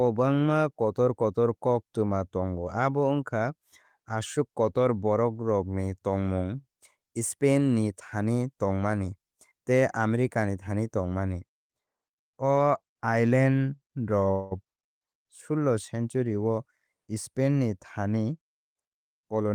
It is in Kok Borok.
kwbangma kotor kotor koktwma tongo. Abo wngkha aswk kotor borokrokni tongmung Spain ni thani tongmani tei America ni thani tongmani. O island rok suloh century o Spain ni thani